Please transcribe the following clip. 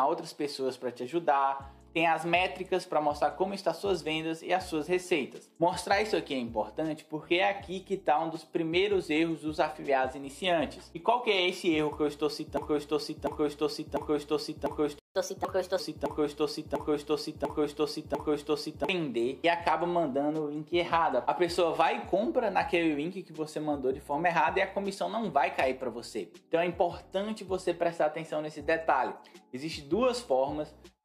outras pessoas para te ajudar tem as métricas para mostrar como estão suas vendas e as suas receitas. Mostrar isso aqui é importante porque é aqui que está um dos primeiros erros dos afiliados iniciantes. E qual que é esse erro que eu estou citando vender e acaba mandando o link errado. A pessoa vai e compra naquele link que você mandou de forma errada e a comissão não vai cair para você. Então é importante você prestar atenção nesse detalhe. Existem duas formas